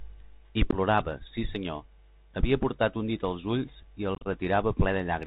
I plorava, sí senyor; havia portat un dit als ulls i el retirava ple de